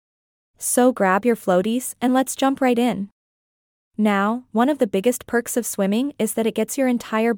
So grab your floaties and let's jump right in. Now, one of the biggest perks of swimming is that it gets your entire